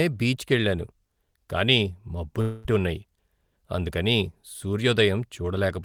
బీచ్కెళ్ళాను, కానీ మబ్బులు ఉన్నాయి, అందుకని సూర్యోదయం చూడలేకపోయాను.